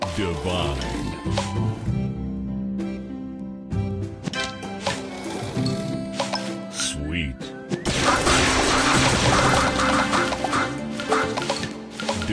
Sweet,